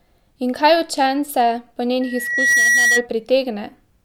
In kaj učence po njenih izkušnjah najbolj pritegne?